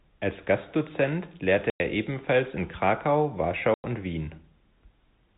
Als Gastdozent lehrte er ebenfalls in Krakau, Warschau und Wien.